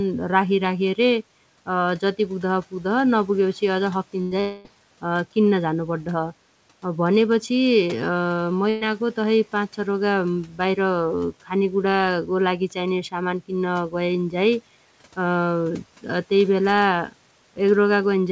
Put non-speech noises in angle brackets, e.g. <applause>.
राखि राखेरे <hesitation> जति पुग्दछ पुग्दछ नपुगेपछि अज सक्किन्झाइ किन्न झानो पड्डोछ । भनेपछि <hesitation> मैनागो तसइ पाच छ रोगा बाइर खानेकुणागो लागि चाइने सामान किन्न गइन्झाइ <hesitation> तैबेला एगरोगा गैन्झाइ